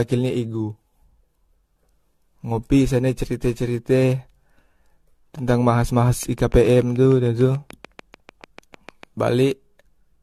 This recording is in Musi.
wakil e ego, ngopi sane cerite- cerite tentang mbahas- bahas ikapm tu da tu balek